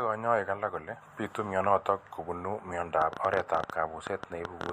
kanyoik alake kole bitu mionotok kobun miondop oretab kabuset neibu